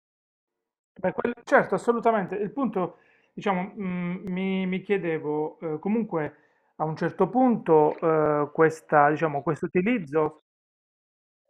Beh, quel- certo, assolutamente. Il punto, diciamo, mm, mi, mi chiedevo, eh, comunque a un certo punto eh, questa, diciamo, questo utilizzo.